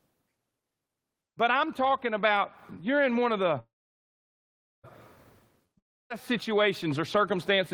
But I'm talking about you're in one of the baddest situations or circumstances